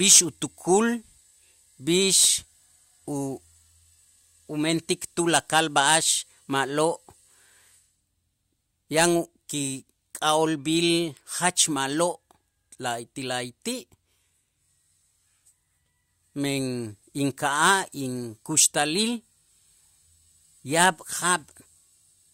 b'ix utukul b'ix u- umentik tulakal b'a'ax ma'lo' yan kik'a'oolb'il jach ma'lo' la'ayti' la'ayti', men inka'aj inkuxtalil yaab' jaab'